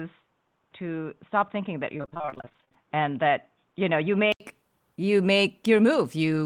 to stop thinking that you're powerless and that you know you make you make your move. You